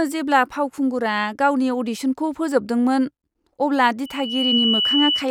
जेब्ला फावखुंगुरा गावनि अ'डिशनखौ फोजोबदोंमोन, अब्ला दिथागिरिनि मोखाङा